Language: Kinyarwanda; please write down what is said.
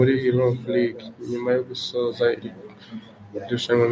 muri Europa League nyuma yo gusoza iri ku